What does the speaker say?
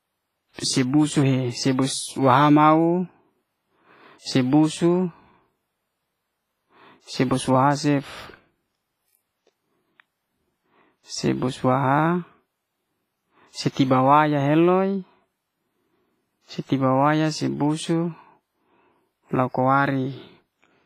si'busu hi sebus wa ha mau, si'busu si busu ha'sif si'busu ha si tiba way'holoy si tiba way si'busu la"ko wa'ri